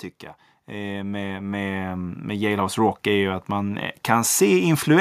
tycka eh, med, med, med Jailhouse Rock är ju att man kan se